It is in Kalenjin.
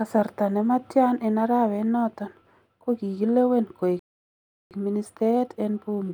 Kasartaa nematyan en arawet noton, kokikilewen koek ministeet en buunke